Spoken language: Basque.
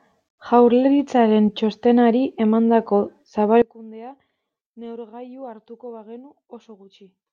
Jaurlaritzaren txostenari emandako zabalkundea neurgailu hartuko bagenu, oso gutxi.